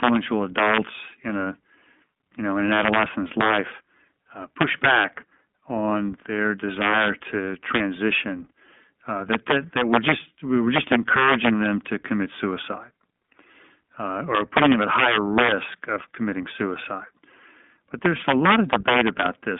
influential adults in a you know in an adolescent's life uh, push back on their desire to transition uh, that, that that we're just we were just encouraging them to commit suicide uh, or putting them at higher risk of committing suicide but there's a lot of debate about this